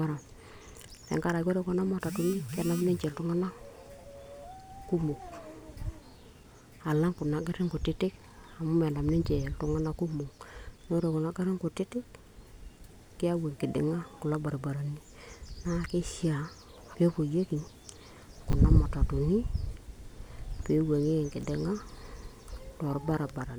tenkarake ore kuna matatuni kenap ninche iltung'anak kumok alang kuna garrin kutitik amu menap ninche iltung'anak kumok amu ore kuna garrin kutitik keyau enkiding'a kulo baribarani naa keishaa peepuoyieki kuna matatuni peiwuang'ieki enkiding'a torbarabarani.